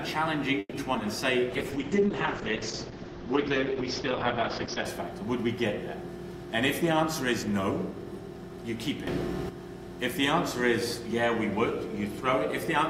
of challenge each one and say, if we didn't have this, would we still have that success factor? Would we get there? And if the answer is no, you keep it. If the answer is yeah, we would, you throw it. If the answer